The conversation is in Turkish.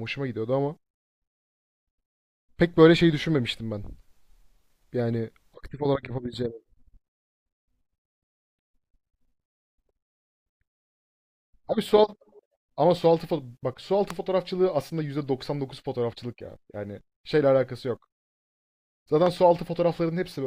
hoşuma gidiyordu ama pek böyle şey düşünmemiştim ben. Yani aktif olarak yapabileceğim. Abi su altı ama su altı fo- bak su altı fotoğrafçılığı aslında %99 fotoğrafçılık ya. Yani şeyle alakası yok. Zaten su altı fotoğrafların hepsi